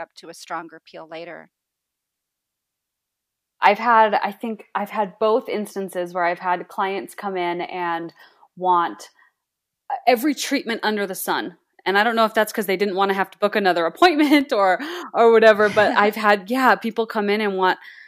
up to a stronger peel later. I've had, I think I've had both instances where I've had clients come in and want uh, every treatment under the sun. And I don't know if that's because they didn't want to have to book another appointment or or whatever, but I've had yeah, people come in and want